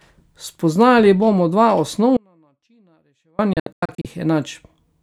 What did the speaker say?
Spoznali bomo dva osnovna reševanja takih enačb.